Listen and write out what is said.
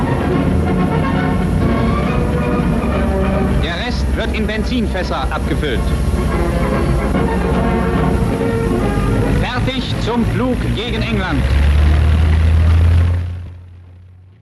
Der Rest wird in Benzinfässer abgefüllt. Fertig zum Flug gegen England.